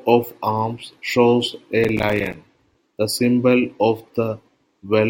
of arms show a Lion, the symbol of the